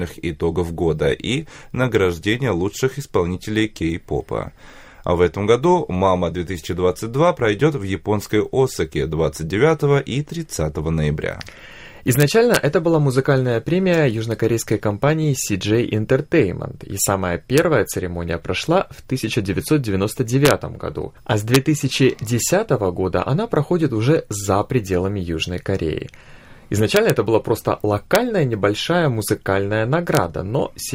итогов года и награждения лучших исполнителей кей-попа. А в этом году «Мама-2022» пройдет в японской Осаке 29 и 30 ноября. Изначально это была музыкальная премия южнокорейской компании CJ Entertainment, и самая первая церемония прошла в 1999 году, а с 2010 года она проходит уже за пределами Южной Кореи. Изначально это была просто локальная небольшая музыкальная награда, но